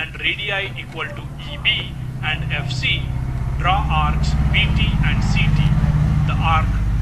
and radii equal to EB and FC Draw arcs BT and CT. The arc